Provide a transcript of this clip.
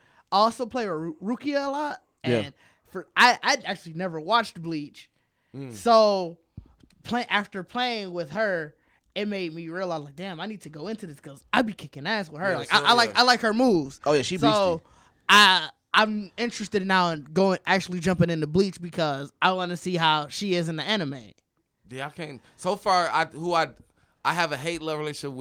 I also play with Rukia a lot, and yeah. for I I actually never watched Bleach, mm. so play after playing with her. It made me realize, like, damn, I need to go into this because I be kicking ass with her. Yeah, like, so, I, I yeah. like, I like her moves. Oh yeah, she so beastie. I I'm interested now in going actually jumping into Bleach because I want to see how she is in the anime. Yeah, I can't. So far, I who I I have a hate love relationship